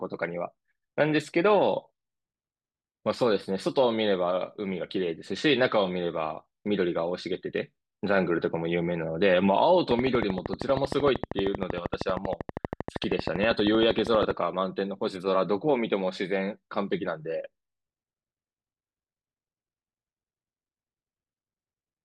子とかには。なんですけど、まあそうですね。外を見れば海が綺麗ですし、中を見れば緑が生い茂ってて、ジャングルとかも有名なので、まあ青と緑もどちらもすごいっていうので私はもう好きでしたね。あと夕焼け空とか満天の星空、どこを見ても自然完璧なんで。